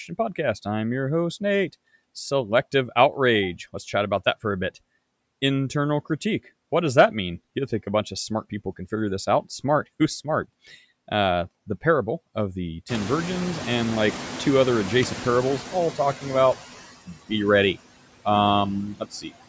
podcast. I'm your host, Nate. Selective outrage. Let's chat about that for a bit. Internal critique. What does that mean? You think a bunch of smart people can figure this out? Smart? Who's smart? Uh, the parable of the ten virgins and like two other adjacent parables, all talking about be ready. Um, let's see.